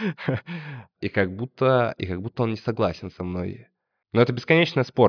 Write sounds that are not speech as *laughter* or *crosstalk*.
*laughs* и как будто, и как будто он не согласен со мной. Но это бесконечные споры